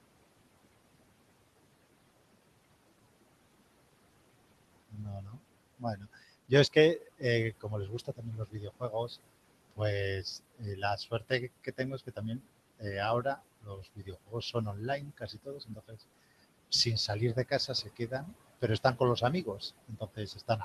no, no. Bueno, yo es que eh, como les gusta también los videojuegos, pues eh, la suerte que tengo es que también eh, ahora los videojuegos son online casi todos, entonces sin salir de casa se quedan, pero están con los amigos. Entonces están